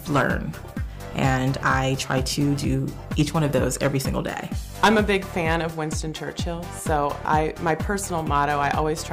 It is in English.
learn and I try to do each one of those every single day. I'm a big fan of Winston Churchill, so I, my personal motto I always try